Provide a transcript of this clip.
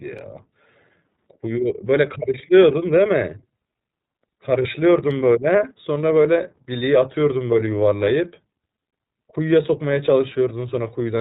ya. Kuyu böyle karışlıyordun değil mi? Karışlıyordun böyle. Sonra böyle bilyeyi atıyordun böyle yuvarlayıp. Kuyuya sokmaya çalışıyordun sonra kuyudan